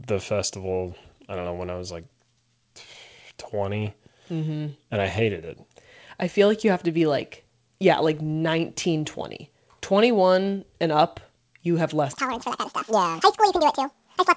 the festival. I don't know when I was like 20 mm-hmm. and I hated it. I feel like you have to be like, yeah, like 19, 20, 21 and up. You have less tolerance for that kind of stuff. Yeah. High school, you can do it too. I slept on, you know,